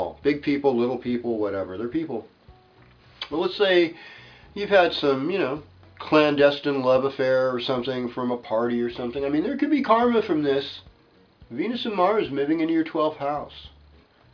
all. Big people, little people, whatever. They're people. But let's say you've had some, you know, clandestine love affair or something from a party or something. I mean, there could be karma from this. Venus and Mars moving into your 12th house.